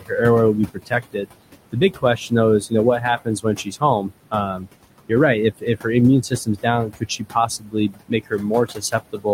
Her airway will be protected. The big question, though, is you know what happens when she's home. Um, you're right. If if her immune system's down, could she possibly make her more susceptible